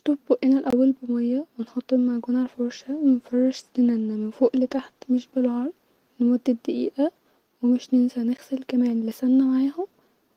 نشطف بقنا الاول بالميه-ونحط المعجون علي الفرشه-ونفرش سننا من فوق لتحت-مش بالعرض-لمده دقيقه-ومش ننسي نغسل كمان لسانا معاهم-بعد